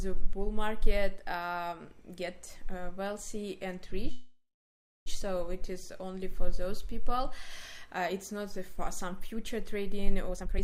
the bull market um, get uh, wealthy and rich. So it is only for those people. it's not for some future trading or some crazy